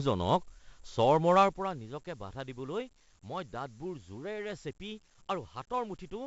মানুহজনক চৰ মৰাৰ পৰা নিজকে বাধা দিবলৈ মই দাঁতবোৰ জোৰেৰে চেপি আৰু হাতৰ মুঠিটো